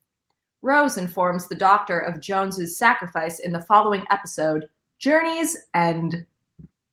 Rose informs the Doctor of Jones' sacrifice in the following episode, "Journey's End".